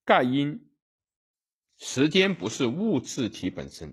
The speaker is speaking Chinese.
盖因时间不是物质体本身，